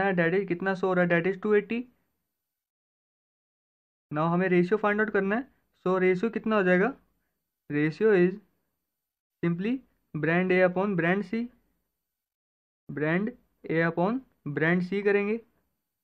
है date is कितना सो रहा है that is two eighty now हमें रेशियो फाइंड आउट करना है सो so, रेशियो कितना हो जाएगा ratio is simply brand A upon brand C brand A upon brand C करेंगे